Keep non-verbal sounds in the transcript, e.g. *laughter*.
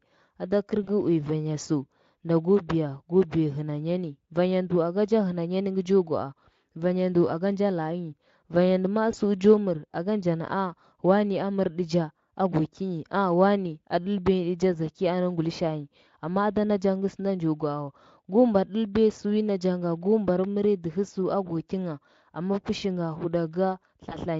ada gɚr ga uyo vanya sɚu nda ko biya ghnanya ni vanya nalu aga ja ghnanyani ngɚ jo gwaa, vanyandu aga nja laa nyi variya ndɚ maa tsu jo mɚr aga ag ana wane amɚrɗɚcha a go kinyi, a wane a ɗɚlbuyanyi ɗɚja *unintelligible* anɚ ngulishaanyi amma ada najangɚngɚ sɚnda njo gwaa wa go mbar ɗɚlbiya sɚ wi najanga, go mbar mɚrɚ dɚhɚ sɚu ago kingha amma pɚshinga huɗaka tlatlanyi.